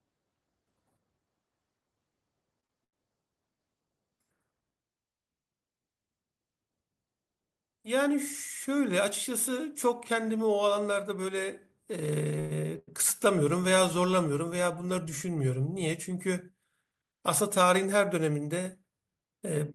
Yani şöyle açıkçası çok kendimi o alanlarda böyle e, kısıtlamıyorum veya zorlamıyorum veya bunları düşünmüyorum. Niye? Çünkü aslında tarihin her döneminde e,